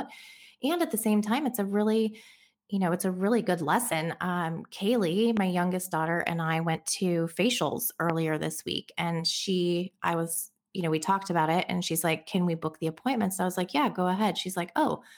And at the same time, it's a really you know, it's a really good lesson. Um, Kaylee, my youngest daughter, and I went to facials earlier this week, and she, I was, you know, we talked about it, and she's like, "Can we book the appointments?" So I was like, "Yeah, go ahead." She's like, "Oh,